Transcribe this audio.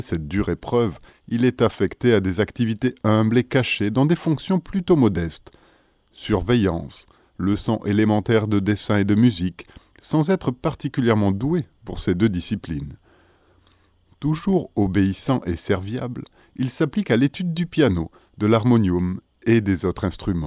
cette dure épreuve, il est affecté à des activités humbles et cachées dans des fonctions plutôt modestes, surveillance, leçons élémentaires de dessin et de musique, sans être particulièrement doué pour ces deux disciplines. Toujours obéissant et serviable, il s'applique à l'étude du piano, de l'harmonium et des autres instruments,